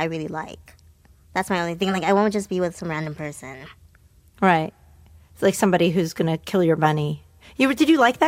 I really like. That's my only thing. Like, I won't just be with some random person. Right. It's like somebody who's going to kill your bunny. You, did you like that